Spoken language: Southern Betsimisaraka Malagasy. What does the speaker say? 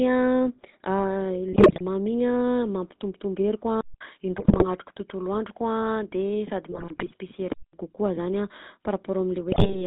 a le izy mamy iny a mampitobotombo hery koa endaoko manatrika tontolo androko a sady mampisimpisy hery anah kokoa zany a par raport amle